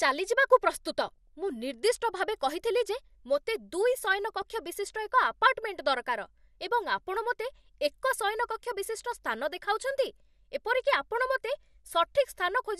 ଚାଲିଯିବାକୁ ପ୍ରସ୍ତୁତ। ମୁଁ ନିର୍ଦ୍ଦିଷ୍ଟ ଭାବେ କହିଥିଲି ଯେ ମୋତେ ଦୁଇ ଶୟନକକ୍ଷ ବିଶିଷ୍ଟ ଏକ ଆପାର୍ଟମେଣ୍ଟ ଦରକାର, ଏବଂ ଆପଣ ମୋତେ ଏକ ଶୟନକକ୍ଷ ବିଶିଷ୍ଟ ସ୍ଥାନ ଦେଖାଉଛନ୍ତି। ଏପରିକି ଆପଣ ମୋତେ ସଠିକ୍ ସ୍ଥାନ